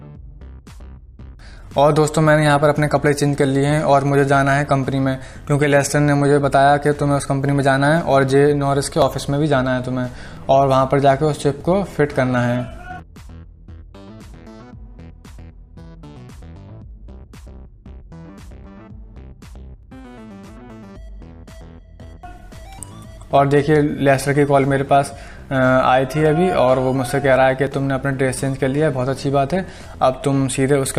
और दोस्तों मैंने यहाँ पर अपने कपड़े चेंज कर लिए हैं और मुझे जाना है कंपनी में क्योंकि लेस्टन ने मुझे बताया कि तुम्हें उस कंपनी में जाना है और जे नॉरिस के ऑफिस में भी जाना है तुम्हें और वहाँ पर जाकर उस चिप को फिट करना है और देखिए लेस्टर की कॉल मेरे पास आई थी अभी और वो मुझसे कह रहा है कि तुमने अपना ड्रेस चेंज कर लिया है बहुत अच्छी बात है अब तुम सीधे उस